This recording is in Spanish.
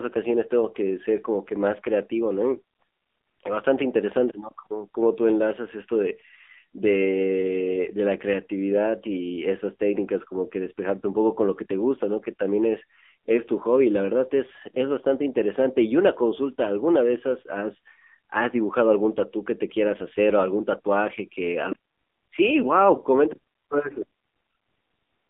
ocasiones tengo que ser como que más creativo, ¿no? Y Bastante interesante, ¿no? Como cómo tú enlazas esto de de, de la creatividad y esas técnicas, como que despejarte un poco con lo que te gusta, ¿no? Que también es, es tu hobby. La verdad es, es bastante interesante. Y una consulta, ¿alguna vez has, has, has dibujado algún tatú que te quieras hacer o algún tatuaje que... al- Sí, wow, comenta. un eso.